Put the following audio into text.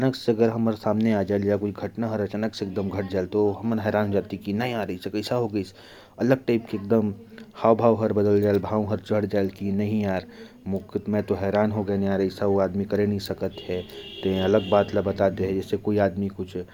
से हमारे सामने आ जाए और घटना घट जाए, तो हैरान हो जाते हैं। या अगर किसी आदमी से अच्छा उम्मीद रही हो और वह कुछ गलत काम करते हुए दिखे, तो हैरानी होती है कि